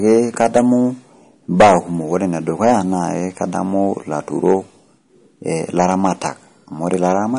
kadamu imbaa kumok, ore ene dukuya naake kadamu ilaturok, ee ilaramatak amu ore ilaramatak